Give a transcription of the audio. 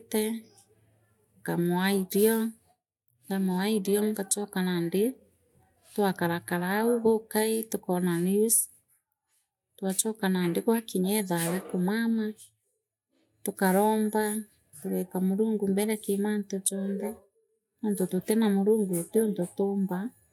nkomwaa irio ndamwa irio twachooka nandi twakarakara au bukai tukona news twachoka nandi twakarakara au bukai tukona news twachoka nandi gwakinya ithaa ria kumama tukarumbaa tugeeka murungu mbere kii mantu jonthe nontu tutera murungu uti untu tumbaa